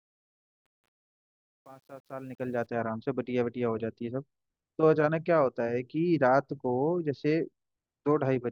उनका जीवन निकल रहा होता है पाँच सात साल निकल जाते हैं आराम से बटिया बटिया हो जाती है सब तो अचानक क्या होता है कि रात को जैसे दो ढाई